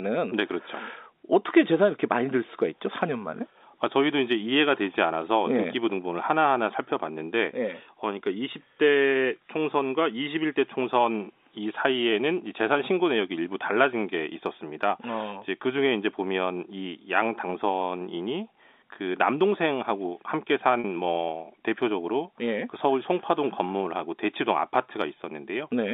네, 그렇죠. 어떻게 재산이 이렇게 많이 늘 수가 있죠? 4년 만에? 아, 저희도 이제 이해가 되지 않아서 예. 등기부 등본을 하나하나 살펴봤는데, 예. 어, 그러니까 20대 총선과 21대 총선 이 사이에는 재산 신고 내역이 일부 달라진 게 있었습니다. 어. 이제 그 중에 이제 보면 이 양 당선인이 그 남동생하고 함께 산 뭐 대표적으로 예. 그 서울 송파동 건물하고 대치동 아파트가 있었는데요. 네.